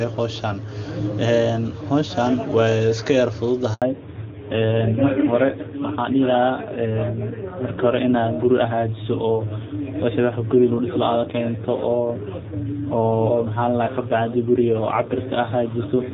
Howshan way fududahay. Marka hore waa in guri la hagaajiyo. Guriga la hagaajinayo waa in la keeno, la